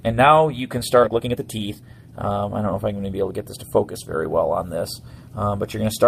and now you can start like looking at the teeth. Um, I don't know if I'm going to be able to get this to focus very well on this, um, but you're going to